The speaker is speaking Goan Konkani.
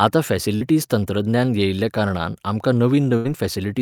आतां फॅसिलिटीज तंत्रज्ञान येयल्ल्या कारणान आमकां नवीन नवीन फॅसिलिटीज